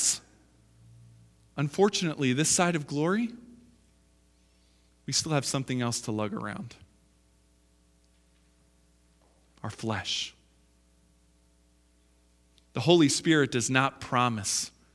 unfortunately, this side of glory, we still have something else to lug around our flesh. The Holy Spirit does not promise